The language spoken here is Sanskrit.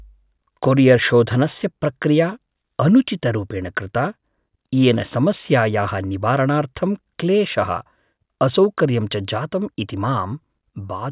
कोरियर्शोधनस्य प्रक्रिया अनुचितरूपेण कृता, येन समस्यायाः निवारणार्थं क्लेशः, असौकर्यं च जातम् इति मां